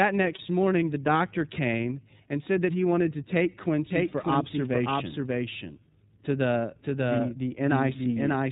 that next morning the doctor came and said that he wanted to take Quincy for observation to the, the, the NICU.